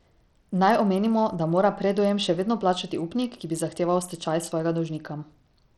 Naj omenimo, da mora predujem še vedno plačati upnik, ki bi zahteval stečaj svojega dolžnika.